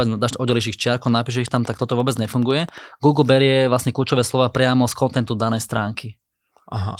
no, dáš oddeliš ich čiarko, napíšeš ich tam, tak toto vôbec nefunguje. Google berie vlastne kľúčové slova priamo z kontentu danej stránky. Aha.